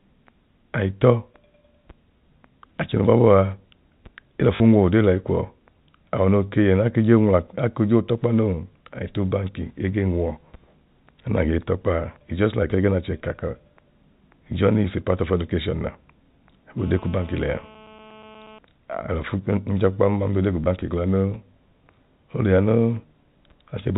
ai tọọ achẹ nun babọọ a elọfu nwu wọ odee lẹyi kwọọ awọ no kei yẹ na ke joo nwula akoo joo t'ọkpa noo ai t'ubanki egee nwuwọ ẹgẹẹ na ge t'ọkpaa is just like ẹgẹẹ n'achẹ ka kọọ journey is a part of education a, aboo dee k'ubanki lẹaa. Alọfu bi njọkpan ma nbiodee g'ubanki gla noo, oliya noo achẹ bu